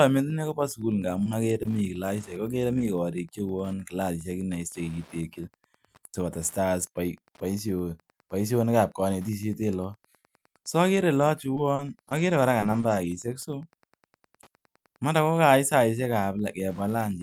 uan kole mi kilasisiek. Tesetai baisyonik ap kanetishet ap lagok. Mara kagoit saishek ab lanji